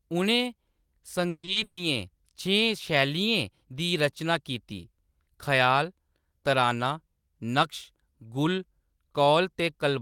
उʼनें संगीत दियें छें शैलियें दी रचना कीती: ख्याल, तराना, नक्श, गुल, कौल ते